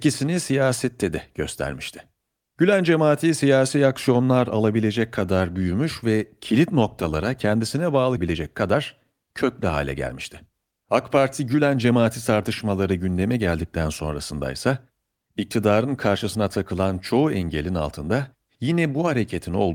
etkisini siyasette de göstermişti. Gülen cemaati siyasi aksiyonlar alabilecek kadar büyümüş ve kilit noktalara kendisine bağlı yerleştirebilecek kadar köklü hale gelmişti. AK Parti Gülen cemaati tartışmaları gündeme geldikten sonrasında ise İktidarın karşısına takılan çoğu engelin altında yine bu hareketin